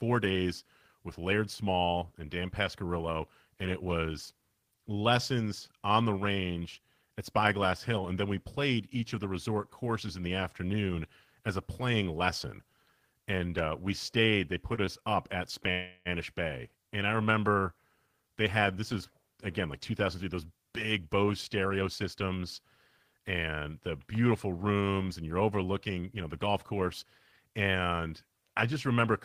four days with Laird Small and Dan Pasquariello, And it was lessons on the range at Spyglass Hill, and then we played each of the resort courses in the afternoon as a playing lesson. And uh, we stayed. They put us up at Spanish Bay, and I remember they had this is again like 2003 those big Bose stereo systems and the beautiful rooms, and you're overlooking you know the golf course. And I just remember